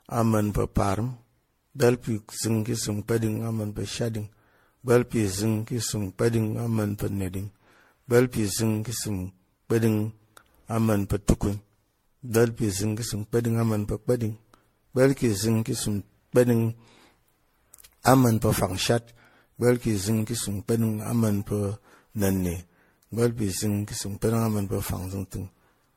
ama̱n pa̱ parəm, igba̱l pi zəng ki isəm kpa̱ɗing ama̱n pa̱ shatɗing, igba̱l pi zəng ki isəm kpa̱ɗing ama̱n pa̱ neɗing, igba̱l pi zəng ki isəm kpa̱ɗing ama̱n pa̱ tukun, igba̱l pi zəng ki isəm kpa̱ɗing ama̱n pa̱ kpa̱ɗing, igba̱l pi zəng ki isəm kpa̱ɗing ama̱n pa̱ fangshat, igba̱l pi zəng ki isəm kpa̱ɗing ama̱n pa̱ na̱nne, igba̱l pi zəng ki isəm kpa̱ɗing ama̱n pa̱ fangzəngtəng,